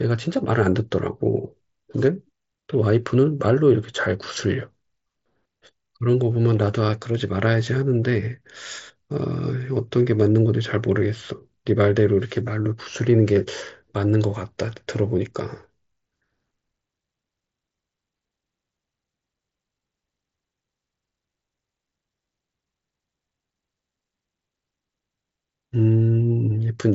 애가 진짜 말을 안 듣더라고. 근데 또 와이프는 말로 이렇게 잘 구슬려. 그런 거 보면 나도 아 그러지 말아야지 하는데 아, 어떤 게 맞는 건지 잘 모르겠어. 네 말대로 이렇게 말로 구슬리는 게 맞는 것 같다 들어보니까. 음, 예쁜